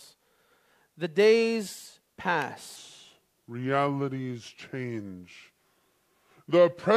The days pass, realities change. The